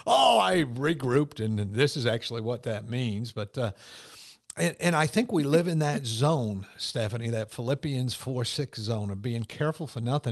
oh, I regrouped, and this is actually what that means. But uh, and, and I think we live in that zone, Stephanie, that Philippians 4 6 zone of being careful for nothing,